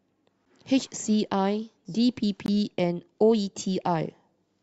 H C I D P P and O E T I